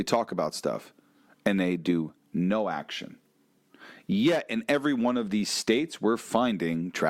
talk about stuff, and they do no action. Yet in every one of these states, we're finding